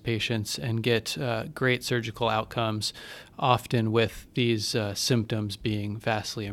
patients and get uh, great surgical outcomes, often with these uh, symptoms being vastly